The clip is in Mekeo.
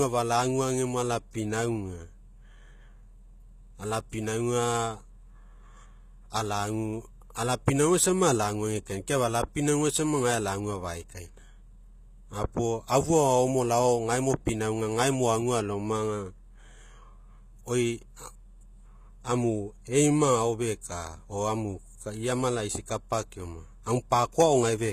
afalagu agemo, alapinauga alapinauga alagu alapinauga sama alagu age kaina, ke afalapinauga sama gae alagu afae kaina gapuo afu agao molao, gae mopinauga, gae moagu alomaga oi amu aim agao feka or amuia mala'aisai kapa keoma? Amu pakoa agao gae